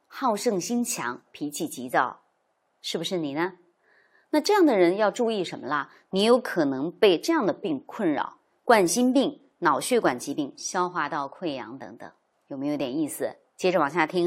好胜心强，脾气急躁，是不是你呢？那这样的人要注意什么啦？你有可能被这样的病困扰：冠心病、脑血管疾病、消化道溃疡等等，有没有点意思？接着往下听